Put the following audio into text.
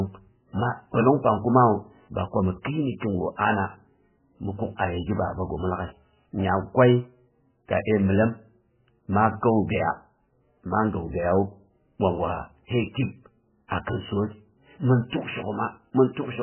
Ma paolung pang kuma wu ba kuwa mi khi ni kigu ana mi kuk aye gi baba ghomu laaghai. Nya ghi kwayi ta e mi lan ma kau gaya, ma gau gayawu ɓwa gwa hai kip a khin soi mhn tuk shokhomma mhn tuk